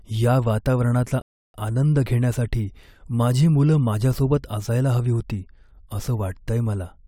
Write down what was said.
या वातावरणाचा आनंद घेण्यासाठी माझी मुलं माझ्यासोबत असायला हवी होती असं वाटतंय मला.